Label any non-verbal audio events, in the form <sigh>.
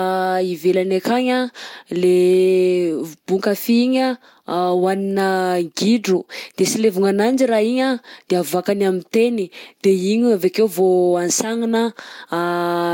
raha ivelany akagny anh le v- boan-kafe igny anh <hesitation> hohaninà gidro, de sy levogna ananjy raha igny anh de avoakany am'teny de igny avy akeo vao ansagnina <hesitation>